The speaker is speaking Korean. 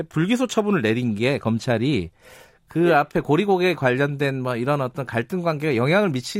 불기소 처분을 내린 게 검찰이 그 네. 앞에 고리고개 관련된 뭐 이런 어떤 갈등 관계가 영향을 미친